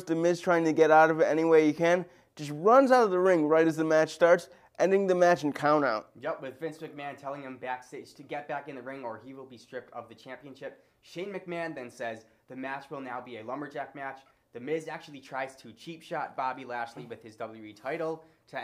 The Miz trying to get out of it any way he can, just runs out of the ring right as the match starts ending the match in out. Yep, with Vince McMahon telling him backstage to get back in the ring or he will be stripped of the championship. Shane McMahon then says the match will now be a lumberjack match. The Miz actually tries to cheap shot Bobby Lashley with his WWE title to